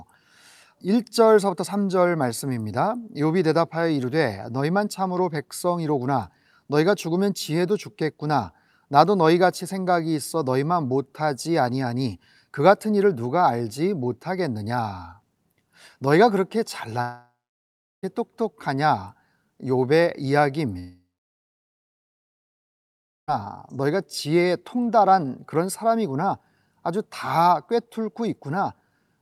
1절서부터 3절 말씀입니다. 욥이 대답하여 이르되 너희만 참으로 백성이로구나 너희가 죽으면 지혜도 죽겠구나 나도 너희 같이 생각이 있어 너희만 못하지 아니하니 그 같은 일을 누가 알지 못하겠느냐 너희가 그렇게 잘났냐 똑똑하냐 욥의 이야기입니다. 전문가구나. 너희가 지혜에 통달한 그런 사람이구나. 아주 다 꿰뚫고 있구나.